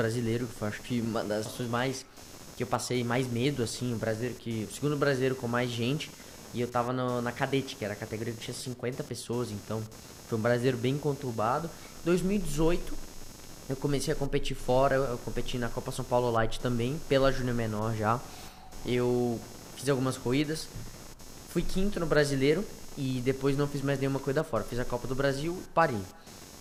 brasileiro, que foi acho que uma das situações mais que eu passei mais medo, assim, o brasileiro que. O segundo brasileiro com mais gente. E eu tava no, na cadete, que era a categoria que tinha 50 pessoas, então foi um brasileiro bem conturbado. 2018 eu comecei a competir fora, eu competi na Copa São Paulo Light também, pela Júnior Menor já. Eu fiz algumas corridas, fui quinto no Brasileiro e depois não fiz mais nenhuma corrida fora. Fiz a Copa do Brasil e parei.